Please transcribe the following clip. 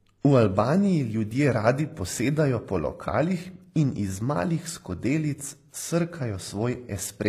V Albaniji ljudje radi posedajo po lokalih in iz malih skodelic srkajo svoj espresso.